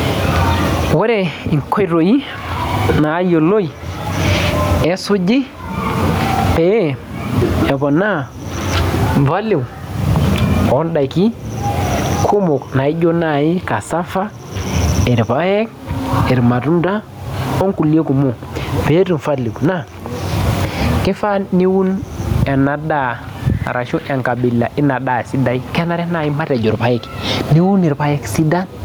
Ore inkoitoi nayiolou esuji pee eponaa value odaiki kumok naijo nai cassava, irpaek, irmatunda, onkulie kumok peetum value naa, kifaa niun enadaa arashu enkabila inadaa sidai, kenare nai matejo irpaek. Niun irpaek sidan,